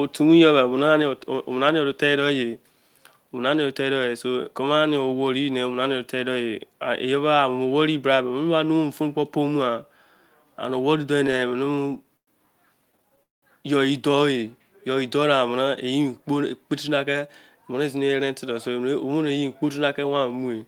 ani yoi oteite- ye. so warri. mu- emene ba phone kpo pomu- a. ziniyor rent- i